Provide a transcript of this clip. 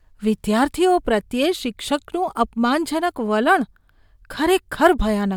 વિદ્યાર્થીઓ પ્રત્યે શિક્ષકનું અપમાનજનક વલણ ખરેખર ભયાનક